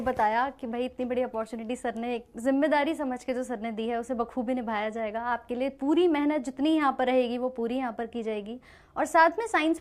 बताया कि भाई इतनी बड़ी अपॉर्चुनिटी सर ने एक जिम्मेदारी समझ के जो सर ने दी है उसे बखूबी निभाया जाएगा आपके लिए पूरी मेहनत जितनी यहाँ पर रहेगी वो पूरी यहाँ पर की जाएगी और साथ में साइंस